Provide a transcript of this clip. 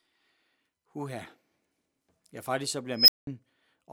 Huha. Ja, faktisk så bliver manden også